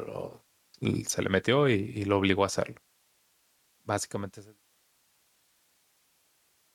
lo se le metió y lo obligó a hacerlo básicamente esa es la historia en la que se basó, o sea, la